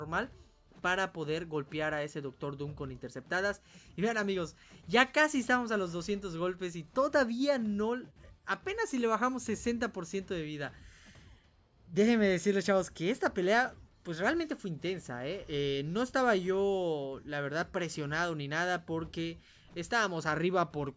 normal para poder golpear a ese Doctor Doom con interceptadas. Y vean amigos, ya casi estamos a los 200 golpes y todavía no, apenas si le bajamos 60% de vida. Déjenme decirles chavos que esta pelea pues realmente fue intensa, ¿eh? eh no estaba yo, la verdad, presionado ni nada porque Estábamos arriba por